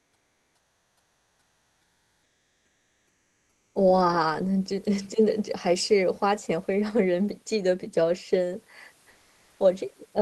哇，那真 真的这还是花钱会让人比记得比较深。呃，